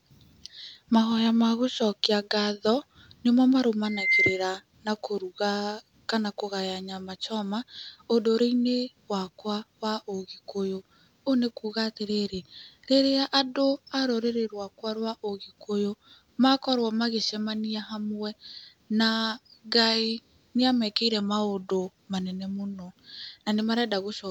Mahoya magũcokia ngatho, nĩmo marũmanagĩrĩra na kũruga kana kũgaya Nyama Choma, ũtũroinĩ wakwa wa ũgĩkũyũ. Ũũ nĩ kuga atĩrĩrĩ, rĩrĩa andũ a rũrĩrĩ rwakwa rwa ũgĩkũyũ, makorwo magĩcemania hamwe, na Ngai nĩamekĩire maũndũ manene mũno, na nĩmarenda